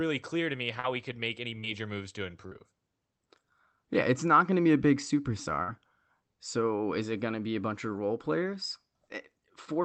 really clear to me how we could make any major moves to improve. Yeah, it's not going to be a big superstar. So is it going to be a bunch of role players? four